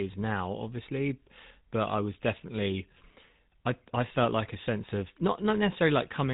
is now, obviously, but I was definitely. I, I felt like a sense of not not necessarily like coming